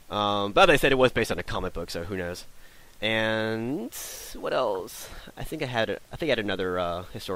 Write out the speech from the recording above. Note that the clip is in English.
Um, but they said it was based on a comic book, so who knows. And what else? I think I had a, I think I had another uh, historical